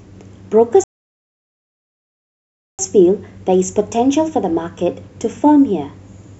brokers feel there is potential for the market to firm here